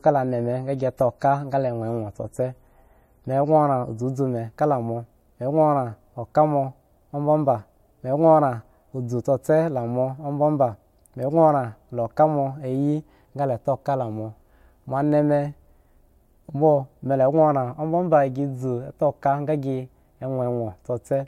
ka anana mi ga yi toka ga gi how mi ghon oran zu mi kamo amo mi ghon oran a kamo oba obma mi ghor oran ka moyi la toka lamo mo nima oba abim zu sosa ga gi toka sasa